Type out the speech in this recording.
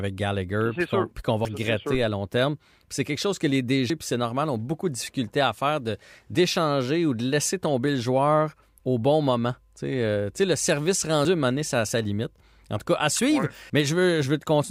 Gallagher, puis qu'on va regretter à long terme. C'est quelque chose que les DG, puis c'est normal, ont beaucoup de difficultés à faire, d'échanger ou de laisser tomber le joueur au bon moment. Tu euh, le service rendu, à un à sa limite. En tout cas, à suivre. Mais je veux, je veux continuer